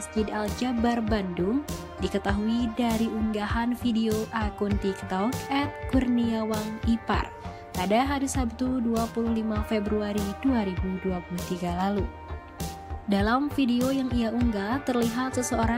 Masjid Al-Jabar, Bandung diketahui dari unggahan video akun TikTok at Kurniawang Ipar pada hari Sabtu 25 Februari 2023 lalu. Dalam video yang ia unggah, terlihat seseorang